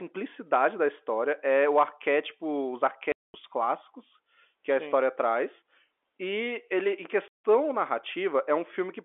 simplicidade da história, é o arquétipo, os arquétipos clássicos que a Sim. história traz. E ele, em questão narrativa, é um filme que